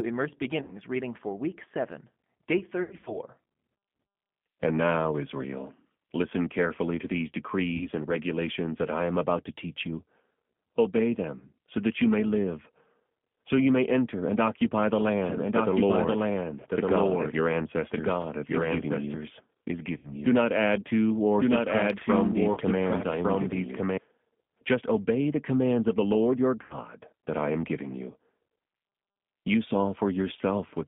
Immerse Beginnings, reading for week 7, day 34. And now, Israel, listen carefully to these decrees and regulations that I am about to teach you. Obey them, so that you may live, so you may enter and occupy the land that the Lord, the God of your ancestors, is giving you. Do not add to or subtract from these commands I am giving you. Just obey the commands of the Lord your God that I am giving you you saw for yourself what